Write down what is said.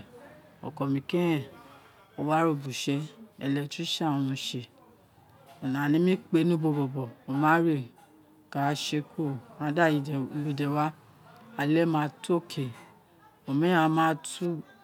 owa ene keren owa re ubuse, electrician owin o se ama ne mi kpe niubo bobo o mare, oka se kuro, di aghan gba lede wa ale mato oma ghan ina